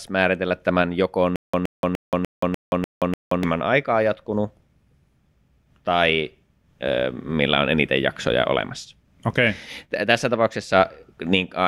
määritellä tämän joko pisimmän aikaa jatkunut, tai ö, millä on eniten jaksoja olemassa. Okay. Tässä tapauksessa niin,